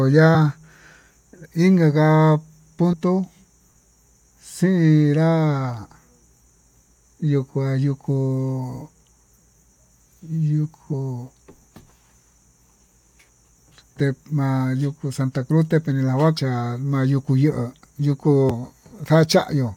yá inka punto xii inrá yuu ué yukuu, yuku tema'a yuku santa cruz tepelathuaca ayuku yo'ó yukú ka'a chañio,